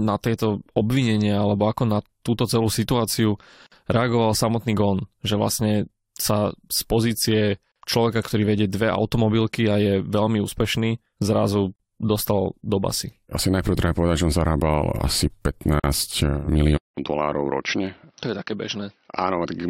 na tieto obvinenia, alebo ako na túto celú situáciu reagoval samotný Gon? Že vlastne sa z pozície človeka, ktorý vedie dve automobilky a je veľmi úspešný, zrazu dostal do basy. Asi najprv treba povedať, že on zarábal asi 15 miliónov dolárov ročne. To je také bežné. Áno, tak